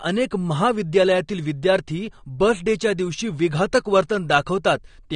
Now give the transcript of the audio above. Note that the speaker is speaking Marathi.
अनेक महाविद्यालयातील विद्यार्थी बस डेच्या दिवशी विघातक वर्तन दाखवतात